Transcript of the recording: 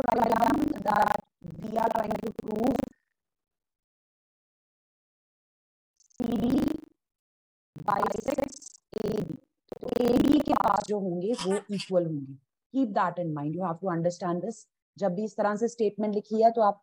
right down that we are trying to prove C D bisects A B तो A B के parts जो होंगे वो equal होंगे keep that in mind you have to understand this जब भी इस तरह से स्टेटमेंट लिखी है तो आपको